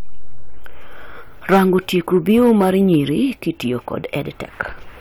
rango tieko biewo mar nyiri kitiyo kod EdTech